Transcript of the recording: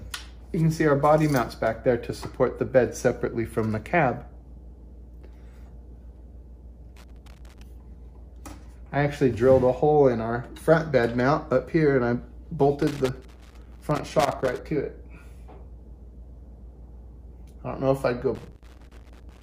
you can see our body mounts back there to support the bed separately from the cab. I actually drilled a hole in our front bed mount up here and I bolted the front shock right to it. I don't know if I'd go